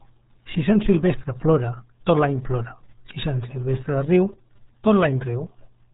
Si Sant Silvestre plora, tot l'any plora; si Sant Silvestre riu, tot l'any riu.